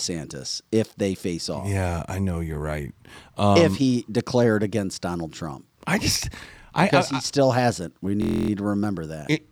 DeSantis if they face off. Yeah, I know you're right. Um, if he declared against Donald Trump, I just I because I, I, he still hasn't. We need to remember that.